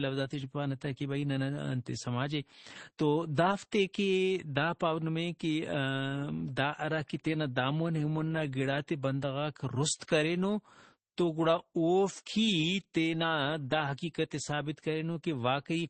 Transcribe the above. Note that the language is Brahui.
لوظاتے ٹی پانہ تہ کہ بھئی ننا دا سماجے تو دافتے کہ دا پاو نمے کہ دا ہراکہ دیر نا دامون ایمون نا گڑاتے بندغاک رُست کرینو تو گڑا اوفک ہی تینا دا حقیقت ئے ثابت کرینو کہ واقعی